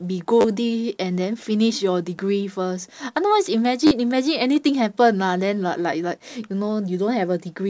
be goody and then finish your degree first otherwise imagine imagine anything happen ah then l~ like like you know you don't have a degree